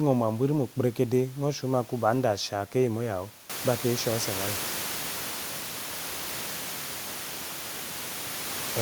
ngo babu inimo kperekede ngo shirunmo akeyi eshemose ngale